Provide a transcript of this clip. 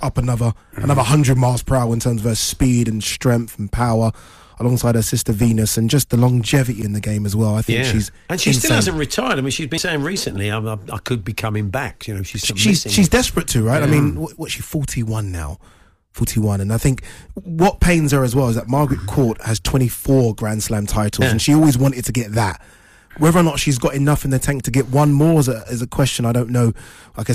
up another mm. another 100 miles per hour in terms of her speed and strength and power alongside her sister Venus and just the longevity in the game as well. I think yeah. she's and she insane. still hasn't retired. I mean, she's been saying recently, I, I, I could be coming back. You know, she's she's, she's desperate to, right? Yeah. I mean, what, what's she 41 now? 41. And I think what pains her as well is that Margaret Court has 24 Grand Slam titles yeah. and she always wanted to get that. Whether or not she's got enough in the tank to get one more is a, is a question I don't know. I